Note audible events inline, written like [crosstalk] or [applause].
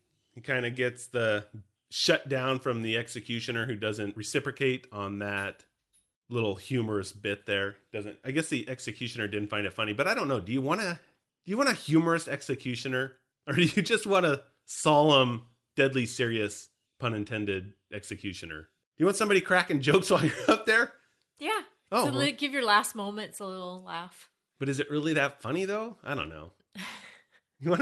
He kind of gets the shut down from the executioner who doesn't reciprocate on that little humorous bit there. Doesn't I guess the executioner didn't find it funny, but I don't know. Do you want to do you want a humorous executioner or do you just want to solemn, deadly serious, pun intended, executioner. Do you want somebody cracking jokes while you're up there? Yeah. Oh, so well. give your last moments a little laugh. But is it really that funny though? I don't know. [laughs] you want